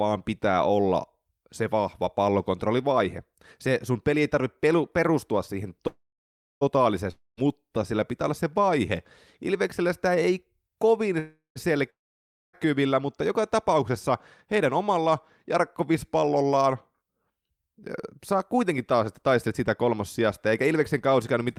vaan pitää olla se vahva pallokontrollivaihe. Se, sun peli ei tarvitse pelu, perustua siihen totaalisesti, mutta sillä pitää olla se vaihe. Ilveksellä sitä ei kovin selkeästi näkyvillä, mutta joka tapauksessa heidän omalla Jarkko Vispallollaan saa kuitenkin taas taistelet sitä kolmossijasta, eikä Ilveksen kausi